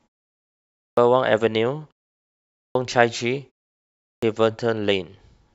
Sembawang Avenue Kampong Chai Chee Tiverton Lane